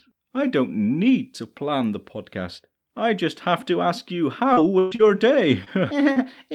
I don't need to plan the podcast. I just have to ask you, how was your day? yes,